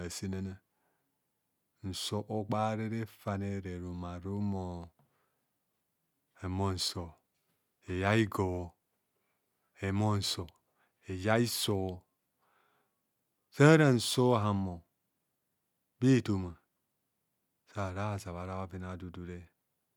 norum aba. Ehumoi nsor eyai igor ehumor nsor eyai hiso sara nsor hahumo bha- ethoaa sa- arazab ara bhoven adudu re